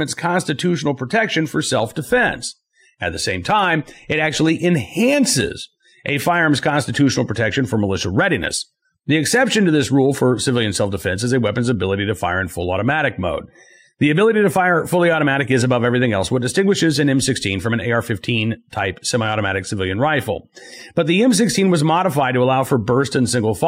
its constitutional protection for self defense. At the same time, it actually enhances a firearm's constitutional protection for militia readiness. The exception to this rule for civilian self defense is a weapon's ability to fire in full automatic mode. The ability to fire fully automatic is, above everything else, what distinguishes an M16 from an AR 15 type semi automatic civilian rifle. But the M16 was modified to allow for burst and single